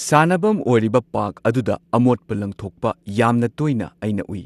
ꯁꯥꯟꯅꯕꯝ ꯑꯣꯏꯔꯤꯕ ꯄꯥꯔꯛ ꯑꯗꯨꯗ ꯑꯃꯣꯠꯄ ꯂꯪꯊꯣꯛꯄ ꯌꯥꯝꯅ ꯇꯣꯏꯅ ꯑꯩꯅ ꯎꯏ꯫